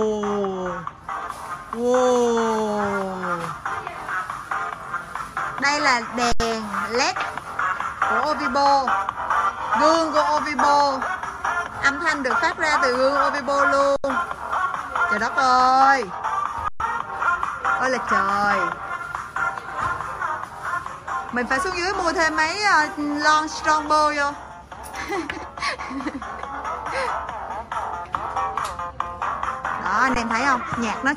Wow. Đây là đèn led của Ovibo Gương của Ovibo Âm thanh được phát ra từ gương Ovibo luôn Trời đất ơi Ôi là trời Mình phải xuống dưới mua thêm mấy ờ, lon strongbow vô anh em thấy không nhạc nó